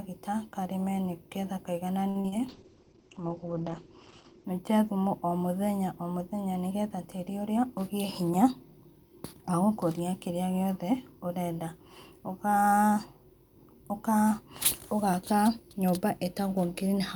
karagĩta karĩme, nĩgetha kaĩgananĩe mũgũnda. Wĩite thũmũ o mũthenya o mũthenya, nĩgetha ta tĩri ũrĩa ũgĩe hĩnya wa gũkũrĩa kĩrĩa gĩothe ũrenda, ũgaka nyũmba ĩtagwo green